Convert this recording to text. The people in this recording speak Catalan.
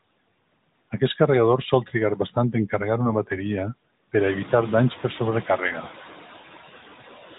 Aquest carregador sol trigar bastant en carregar una bateria per a evitar danys per sobrecàrrega.